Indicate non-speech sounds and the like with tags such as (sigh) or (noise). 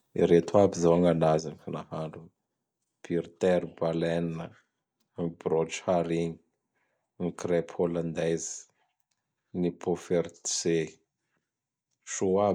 Ireto aby zao gnandreo ny nahandrony: Birterbalène, ny Brotcharie, ny crèpe Hollandaise, ny Pophertze. (noise) Soa